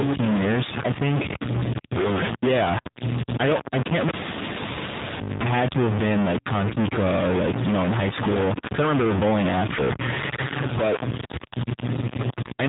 15 years, I think. Really? Yeah. I don't I can't remember had to have been like Contica or like, you know, in high school yeah. cuz I don't remember bowling after. But I